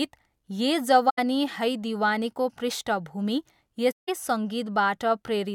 गीत ये जवानी है दिवानीको पृष्ठभूमि यसै सङ्गीतबाट प्रेरित